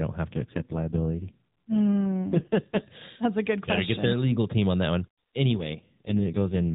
don't have to accept liability. Mm, that's a good question. get their legal team on that one. Anyway, and then it goes